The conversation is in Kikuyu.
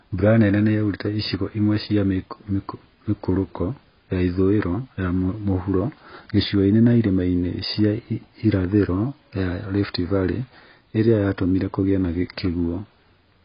Mbura nene nĩyaurire icigo imwe cia mĩikũrũko ya ithũĩro ya mũhuro, gĩcũa-inĩ, na irĩma-ini cia irathĩro ya Rift Valley ĩrĩa yatũmire kũgĩe na kĩguũ